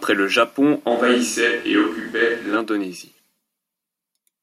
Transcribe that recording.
après le Japon envahissait et occupait l'Indonésie.